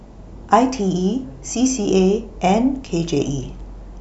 I T E C C A and K J E